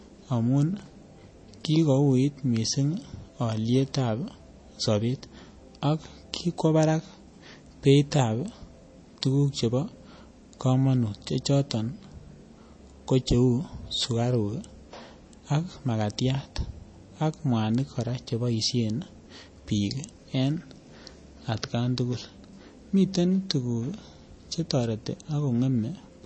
amun kikouit missing olietab sobet ak kikwo barak beitab tukuk chebo komonut che choton ko cheu sukaruk kii ak makatyat ak muanik koraa cheboishen bik en atkan tukul. Miten tukuk chetoreti ak kongeme